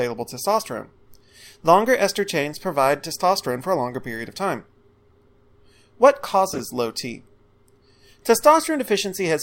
available testosterone. Longer ester chains provide testosterone for a longer period of time. What causes low T? Testosterone deficiency has